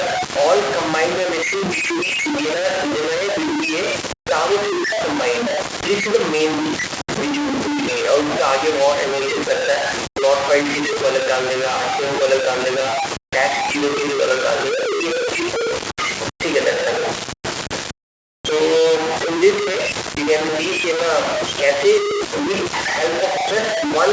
आगे वो और एनालिसिस करता है नॉट फाइल केसेस को अलग डाल देगा आरसीएम को अलग डाल देगा टैक्स जीरो केसेस अलग डाल देगा तो ये सब चीज को ठीक है दैट्स फाइन तो in this way you can see के ना कैसे with help of just one